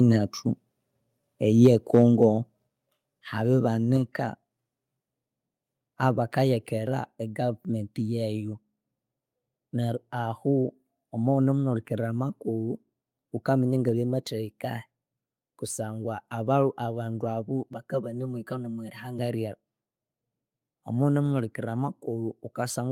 nethu eye Congo habibanika abakayekera e government yeyu neru ahu wamawunemuhulikirira amakuru wukaminya ngabyamathahikahi kusangwa abalu abandu abu bakabanimuhika nomwarihanga ryethu. Wuma wunemuhulikirira amakuru wusangwe